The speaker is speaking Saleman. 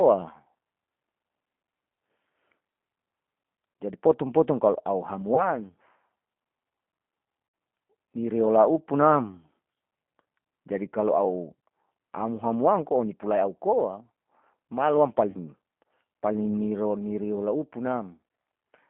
ko'a, jadi potom-potom kalo a'u hamwan ni reola upunam, jadi kalo a'u hamwan ni pulau a'u ko'a, malu'am palim palin nireola upunam.